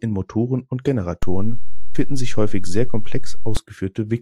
in Motoren und Generatoren finden sich häufig sehr komplex ausgeführte